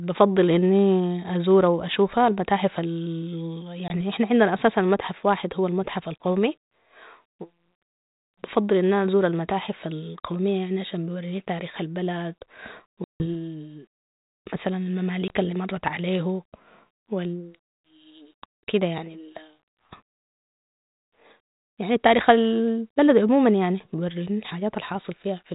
اني ازورها و اشوفها المتاحف يعني نحن اساسا عندنا متحف واحد هو المتحف القومي وبفضل اني ازور المتاحف القومية يعني عشان بوريني تاريخ البلد و المثلن المماليك المرت عليهو وال- كده يعني يعني تاريخ البلد عموما يعني بوريني الحاجات الحاصل فيها في